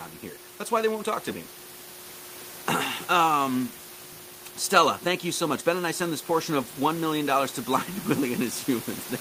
on in here. That's why they won't talk to me. um, Stella, thank you so much. Ben and I send this portion of $1 million to Blind Willie and his humans. Thank